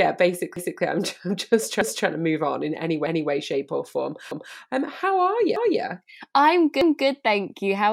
yeah, basically, I'm, I'm, just trying to move on in any way, shape, or form. Um, how are you? I'm good, thank you. How